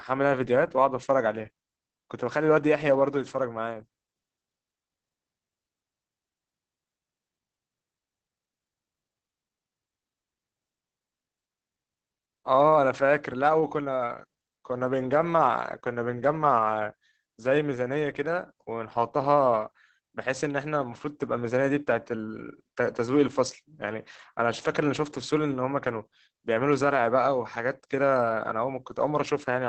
محملها فيديوهات واقعد اتفرج عليها كنت بخلي الواد يحيى برضو يتفرج معايا اه انا فاكر لا وكنا كنا بنجمع كنا بنجمع زي ميزانية كده ونحطها بحيث ان احنا المفروض تبقى الميزانية دي بتاعت ال- ت- تزويق الفصل يعني انا مش فاكر اللي شفته في سول ان هما كانوا بيعملوا زرع بقى وحاجات كده انا اول كنت اول مرة اشوفها يعني